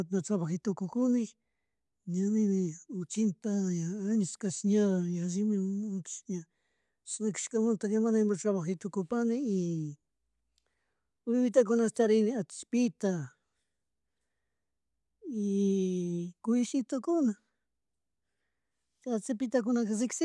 trabajitukukuni ña nini ochenta años ña yallimi ña chishna kashkamanta ña mana ima trabajitukpani y wiwikunata charini atillpita, y cuyishitokuna. Atillpitakunaka